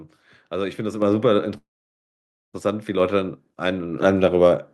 Also ich finde das immer super interessant, wie Leute dann einem, einem darüber